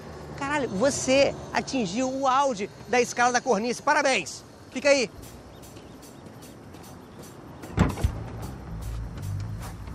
Caralho, você atingiu o auge da escala da cornice. Parabéns. Fica aí.